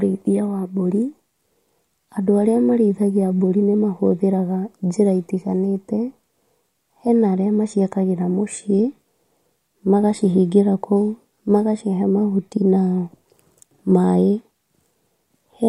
ũrĩithia wa mburi, andũ arĩa marĩithagia mburi, nĩ mahũthĩraga njĩra itiganĩte, hena arĩa maciakagĩra mũciĩ magacihingira kũu, magacihe mahuti na maaĩ,